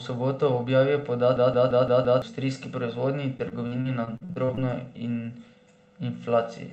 soboto objavil podatke industrijski proizvodnji, trgovini na drobno in inflaciji.